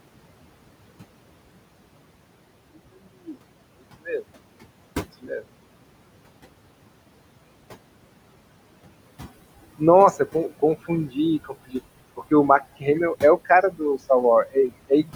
Isso, isso, isso mesmo. Isso, isso mesmo. Nossa, con- confundi, confundi. Porque o Mark Hamill é o cara do Star Wars. É, é i-